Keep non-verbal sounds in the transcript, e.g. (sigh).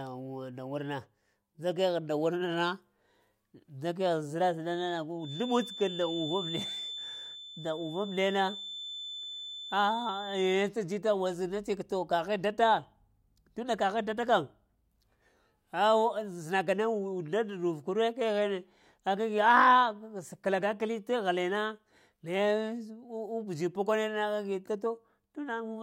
ghuri nda wurna, da kəghɗ nda wurna, da keghɗ zəɗa-zəɗana nagu zləɓuts kənda (laughs) uvaŋmdiya nda uvaŋ amdiyana a'a eh (hesitation) kaghe data tunda kaghe data kəm ah-sənaka na (hesitation) (unintelligible) kəlagakoli tən ghalaya na naye u-u'bədzi pəkuneɗna